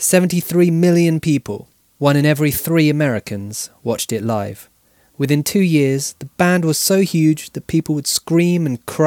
73 million people, one in every three Americans, watched it live. Within two years, the band was so huge that people would scream and cry